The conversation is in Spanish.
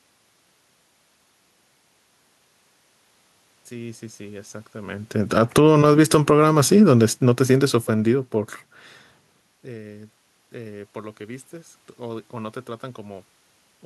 Sí, sí, sí, exactamente. Ah, ¿Tú no has visto un programa así donde s- no te sientes ofendido por, eh, eh, por lo que vistes o, o no te tratan como